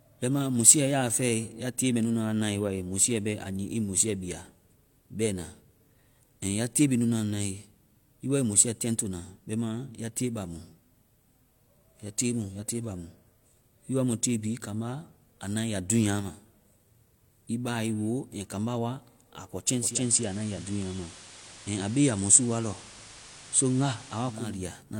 Bɛma musiiɛ ya fɛe, ya te mɛ nunu a nae wae, musiiɛ bɛ, a nyii ii musiiɛ bia bɛna. And ya tée bhii nunu a nae, ii wai musiiɛ tɛŋto na bɛma ya tée ba mu. Ya te mu! Ya te ba mu. Ii wa mu te bi, kambá, aa na ii ya dunya ma. Ii ba aa ii wo and kambá wa kɔ chansii aa na ii ya dúunya ma. And aa beya musu wa lɔ. so ŋga, a wa komu ŋna lia. Na